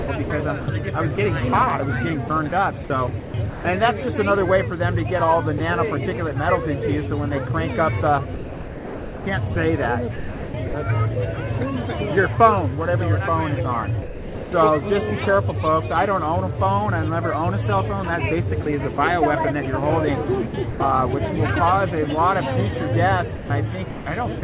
because I'm, I was getting hot. I was getting burned up, so. And that's just another way for them to get all the nanoparticulate metals into you. So when they crank up the, can't say that your phone, whatever your phone is on. So just be careful, folks. I don't own a phone. I never own a cell phone. That basically is a bioweapon that you're holding, uh, which will cause a lot of future deaths. And I think, I don't